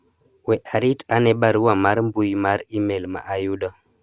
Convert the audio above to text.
we arit ane barua mar mbui mar email ma ayudo